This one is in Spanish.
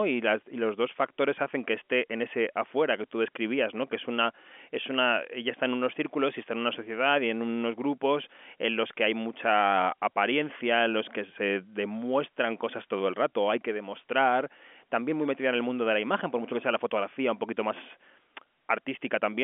Y, las, y los dos factores hacen que esté en ese afuera que tú describías, ¿no? Que es una, es una, ella está en unos círculos y está en una sociedad y en unos grupos en los que hay mucha apariencia, en los que se demuestran cosas todo el rato, hay que demostrar, también muy metida en el mundo de la imagen, por mucho que sea la fotografía un poquito más artística también,